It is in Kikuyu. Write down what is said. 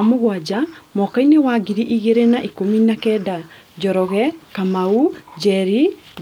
mũgwanja mwakainĩ wa ngiri igĩrĩ na ikũmi na kenda : Njoroge, Kamau, Njeri,